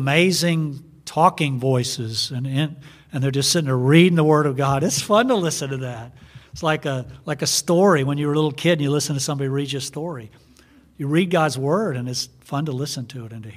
amazing talking voices, and, and, they're just sitting there reading the Word of God. It's fun to listen to that. It's like a, like a story when you were a little kid and you listen to somebody read your story. You read God's Word, and it's fun to listen to it and to